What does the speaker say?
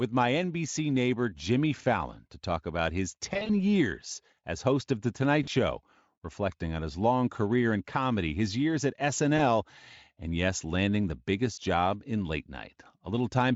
with my NBC neighbor Jimmy Fallon to talk about his 10 years as host of The Tonight Show, reflecting on his long career in comedy, his years at SNL, and yes, landing the biggest job in late night. A little time